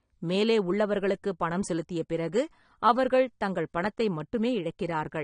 மேலே உள்ளவர்களுக்கு பணம் செலுத்திய பிறகு, அவர்கள் தங்கள் பணத்தை மட்டுமே இழக்கிறார்கள்.